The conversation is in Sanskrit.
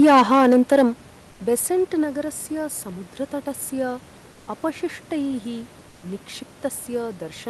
अनन्तरं बेसेण्ट्नगरसमुद्रतटस्य अपशिष्टैः निक्षिप्तस्य दर्शनं